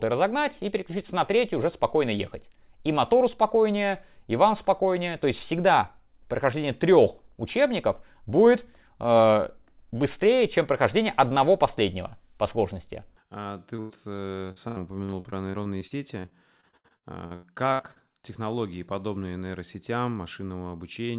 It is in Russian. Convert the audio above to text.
разогнать и переключиться на третью, уже спокойно ехать. И мотору спокойнее, и вам спокойнее. То есть всегда прохождение трех учебников будет э, быстрее, чем прохождение одного последнего по сложности. А ты вот э, сам упомянул про нейронные сети. Э, как технологии, подобные нейросетям, машинного обучения